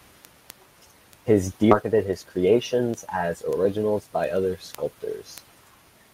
His dealers marketed his creations as originals by other sculptors.